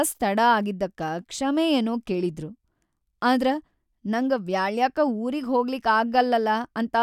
bus ತಡಾ ಆಗಿದ್ದಕ್ಕ ಕ್ಷಮೆ ಏನೋ ಕೇಳಿದ್ರು, ಆದ್ರ ನಂಗ ವ್ಯಾಳ್ಯಾಕ್ಕ ಊರಿಗ್ ಹೋಗಲಿಕ್‌ ಆಗಲ್ಲಲ ಅಂತ